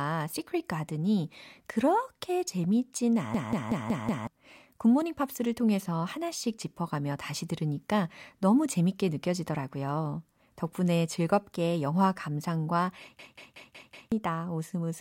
시크릿 가든이 그렇게 재밌진 굿모닝 팝스를 통해서 하나씩 짚어가며 다시 들으니까 너무 재밌게 느껴지더라고요. 덕분에 즐겁게 영화 감상과 공부합니다. 웃음 웃음